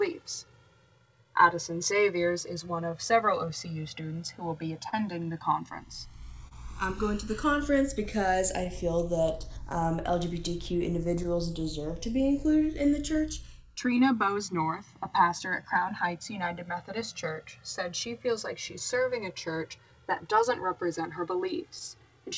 beliefs. Addison Saviors is one of several OCU students who will be attending the conference. I'm going to the conference because I feel that um, LGBTQ individuals deserve to be included in the church. Trina Bowes North, a pastor at Crown Heights United Methodist Church, said she feels like she's serving a church that doesn't represent her beliefs, and